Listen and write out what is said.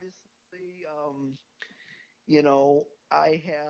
obviously, um, you know, I have